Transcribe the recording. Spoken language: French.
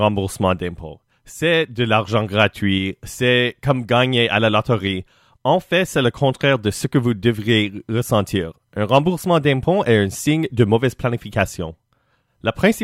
remboursement d'impôts. C'est de l'argent gratuit, c'est comme gagner à la loterie. En fait, c'est le contraire de ce que vous devriez ressentir. Un remboursement d'impôts est un signe de mauvaise planification. La principale